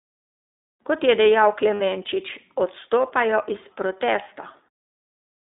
Kot je dejal Klemenčič, odstopajo iz protesta.